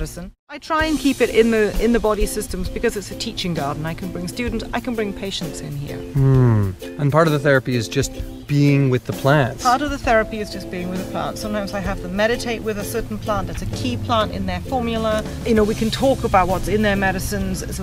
medicine. I try and keep it in the in the body systems because it's a teaching garden. I can bring students, I can bring patients in here. Mm. And part of the therapy is just being with the plants. Part of the therapy is just being with the plants. Sometimes I have them meditate with a certain plant that's a key plant in their formula. You know, we can talk about what's in their medicines so